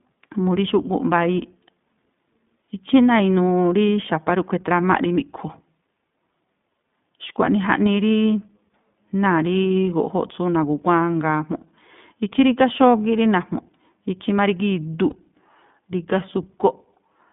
mu rí xúꞌgúꞌ mbayííꞌ. Ikhí náa̱ inuu rí xa̱pa rúꞌkhui̱ trámáꞌ rí mi̱ꞌkhu. Xkua̱nii jaꞌnii rí náa̱ rííí guꞌjó tsú na̱gúguángaa jmu̱ꞌ. Ikhí rígá xógíꞌ rí najmu̱ꞌ, ikhí má rígá idúꞌ, rígá súkóꞌ,